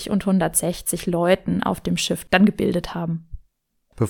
und 160 Leuten auf dem Schiff dann gebildet haben.